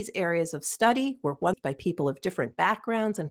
areas of study were once by people of different backgrounds and